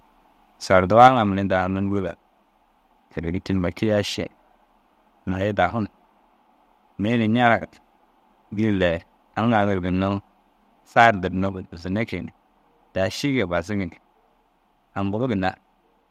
Sarduwaa ŋa mire daa unnu nûŋguruga kêregi te mire kiyai ši. Teere i dagum mire i ni ñiragu aŋ naagire bennoo saa ru dirnnoo gûro buzunne kege ni daa šiga bazigi ni. Aŋ guru ginna